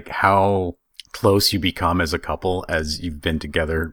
how close you become as a couple as you've been together